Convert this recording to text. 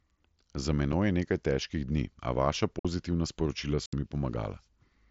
Za menoj je nekaj težkih dni, a vaša pozitivna sporočila so mi pomagala.